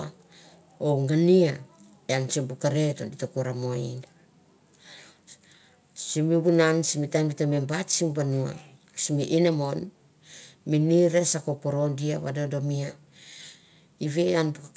o dia vadodo namia i ve ian bu